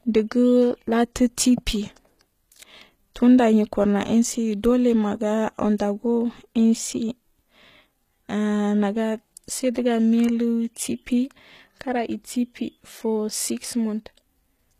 ɗugu katur TP tunɗa yew kuna NCE dike maga uncler go NCE an sai ɗugu mai liga. TP kara you TP anu